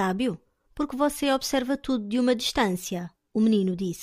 sábio? porque você observa tudo de uma distância?" o menino disse.